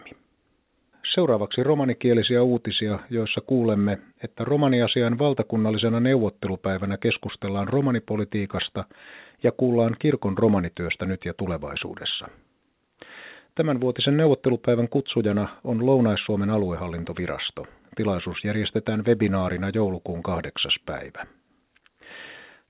Seuraavaksi romanikielisiä uutisia, joissa kuulemme, että romaniasian valtakunnallisena neuvottelupäivänä keskustellaan romanipolitiikasta ja kuullaan kirkon romanityöstä nyt ja tulevaisuudessa. Tämän vuotisen neuvottelupäivän kutsujana on Lounais-Suomen aluehallintovirasto. Tilaisuus järjestetään webinaarina joulukuun kahdeksas päivä.